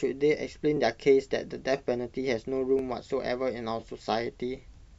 should they explain their case that the death penalty has no room whatsoever in our society